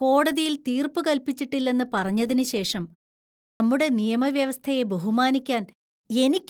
കോടതിയിൽ തീർപ്പുകൽപ്പിച്ചിട്ടില്ലെന്ന് പറഞ്ഞതിന് ശേഷം നമ്മുടെ നിയമവ്യവസ്ഥയെ ബഹുമാനിക്കാന്‍ എനിക്ക്